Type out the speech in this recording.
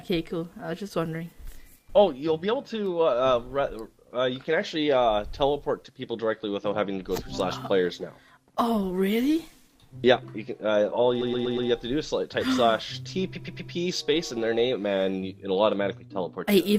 Okay, cool. I was just wondering. Oh, you'll be able to. Uh, uh, uh you can actually uh, teleport to people directly without having to go through slash players now. Oh, really? Yeah, you can. Uh, all you have to do is type slash TP space in their name, and it'll automatically teleport. Hey, even